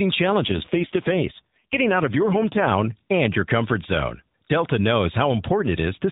challenges face to face, getting out of your hometown and your comfort zone. Delta knows how important it is to